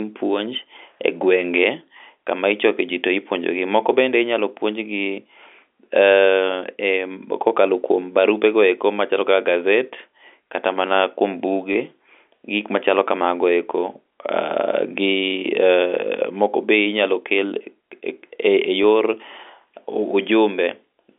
puonj e gwenge kama i choko ji to ipwonje ji moko be inyalo pwonj gi ka okalo barupe go e ko ma chalo kaka gazet kata mana kuom buge gi gik ma chalo kamano e ko gi moko be inyalo kel e yor ujumbe